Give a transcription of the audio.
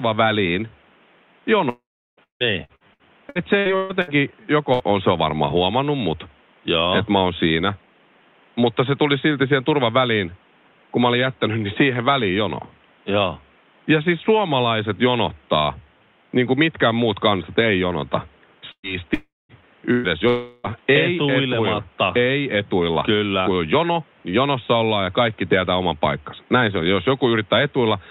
turvaväliin jonoon. Niin. Et se ei ole jotenkin, joko on se on varmaan huomannut mut, että mä oon siinä. Mutta se tuli silti siihen turvaväliin, kun mä olin jättänyt, niin siihen väliin jono. Joo. Ja siis suomalaiset jonottaa, niin kuin mitkään muut kansat ei jonota. Siististi, yhdessä Ei Etuilematta. Etuilla, ei etuilla. Kyllä. Kun on jono, niin jonossa ollaan ja kaikki tietää oman paikkansa. Näin se on. Jos joku yrittää etuilla,